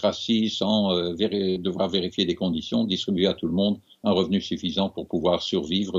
bureaucratie, sans euh, devoir vérifier des conditions, distribuer à tout le monde un revenu suffisant pour pouvoir survivre,